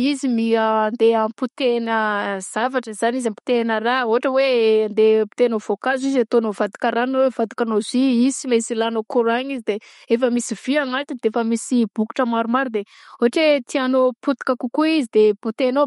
izy mia- izy andeha ampotehagna zavatra zany izy ampotehana raha ôhatra hoe andeha ampotehanao voankazo izy ataonao mivadika rano mivadika anao jus izy tsy maintsy ilanao courant-gna izy efa misy vy agnatiny de efa misy bokotra maromaro de ôhatra hoe tianao ho potika kokoa izy de poteanao